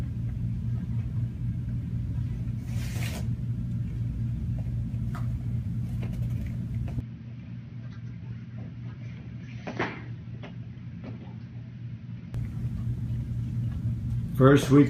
First week